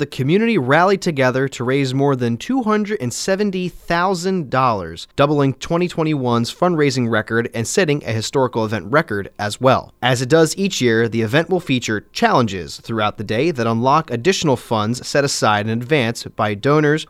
community rallied together to raise more than $270,000, doubling 2021's fundraising record and setting a historical event record as well. As it does each year, the event will feature challenges throughout the day that unlock additional funds funds set aside in advance by donors